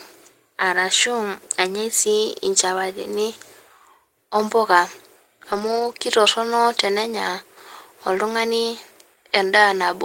ashu enyae nchapatini ompuka amu ketoronok enenya oltungani endaanabo